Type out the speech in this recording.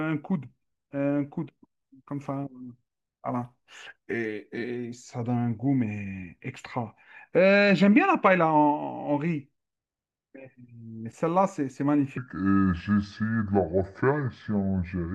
un coude. euh, Un coude, comme ça. euh, Voilà. Et, et ça donne un goût, mais extra. Euh, j'aime bien la paella en, en riz. Mais Celle-là, c'est c'est magnifique. Et j'ai essayé de la refaire ici en Algérie.